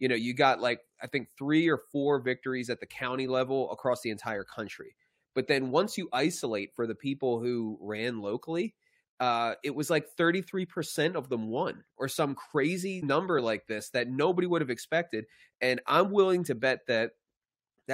you know, you got like, I think three or four victories at the county level across the entire country. But then once you isolate for the people who ran locally, uh, it was like 33% of them won, or some crazy number like this that nobody would have expected. And I'm willing to bet that